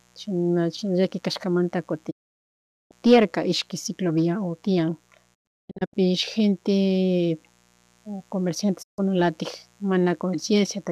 shina llakikashkamanta kutin tiyarka ishki ciclo via o tiyan o shinapish gente o comercianteskunalatik mana concienciata